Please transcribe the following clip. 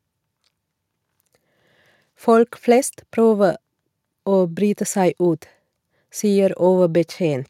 - Folk flest prøver å bryte seg ut , sier overbetjent.